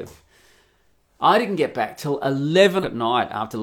I didn't get back till 11 at night after